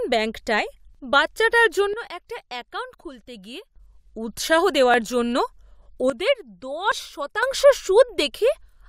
ব্যাঙ্কটায় বাচ্চাটার জন্য একটা অ্যাকাউন্ট খুলতে গিয়ে উৎসাহ দেওয়ার জন্য ওদের দশ শতাংশ সুদ দেখে